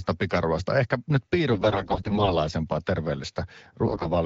pikaruoasta. Ehkä nyt piirun verran kohti maalaisempaa terveellistä ruokavaliota.